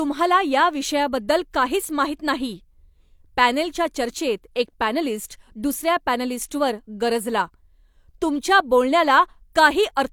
तुम्हाला या विषयाबद्दल काहीच माहित नाही, पॅनेलच्या चर्चेत एक पॅनलिस्ट दुसऱ्या पॅनलिस्टवर गरजला. "तुमच्या बोलण्याला काही अर्थच